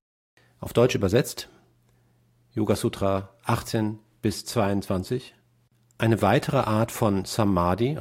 Auf Deutsch übersetzt Yoga Sutra 18 bis 22 eine weitere Art von Samadhi,